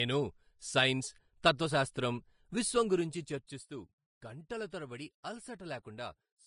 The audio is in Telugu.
నేను సైన్స్, తత్వశాస్త్రం, విశ్వం గురించి చర్చిస్తూ గంటల తరబడి అలసట లేకుండా